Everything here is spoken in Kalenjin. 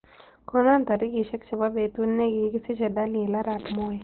Konon tarigisiek chebo betut negigisiche Daniel arap moi